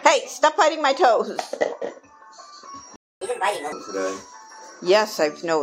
Hey, stop biting my toes. He's been biting more today. Yes, I've